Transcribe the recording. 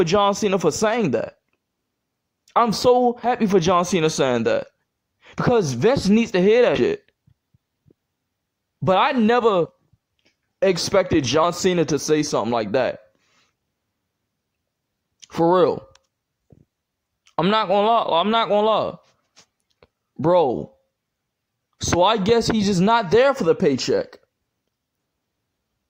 John Cena for saying that. I'm so happy for John Cena saying that. Because Vince needs to hear that shit. But I never expected John Cena to say something like that. For real. I'm not gonna lie. I'm not gonna lie. Bro. So I guess he's just not there for the paycheck.